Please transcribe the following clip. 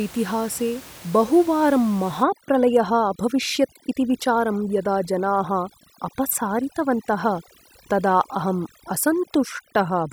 इतिहासे बहुवारं महाप्रलयः अभविष्यत् इति विचारं यदा जनाः अपसारितवन्तः तदा अहं असन्तुष्टः